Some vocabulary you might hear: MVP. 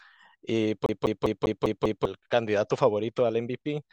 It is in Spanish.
y pues el candidato favorito al MVP